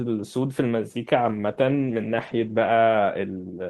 السود في المزيكا عامة من ناحية بقى ال-